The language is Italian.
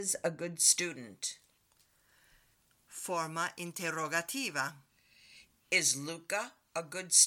a good student. Forma interrogativa. Is Luca a good